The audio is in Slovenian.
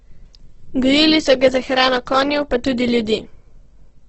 Gojili so ga za hrano konjev, pa tudi ljudi.